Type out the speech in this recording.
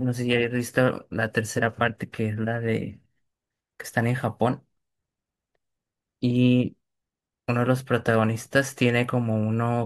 no sé si habéis visto la tercera parte que es la de, que están en Japón. Y Uno de los protagonistas tiene como uno